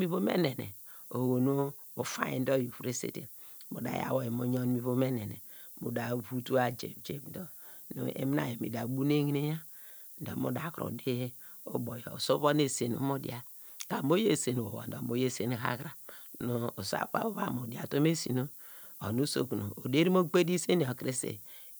ivom enene oho nu ufanya tor oyi uviresete mu da yaw oyi mu yon mu ivom enene, mu da vutua gim gim dor imina yor minda bunnegneya dor mu da kuru di ubo yor usu kuru yaw nu esen ukuru va mu dia, kam oyi esen wor wor dor mo yi esen hahram nu uyaw va mu dia utom esi nu onu usokun oderi mo gbedi isen yor krese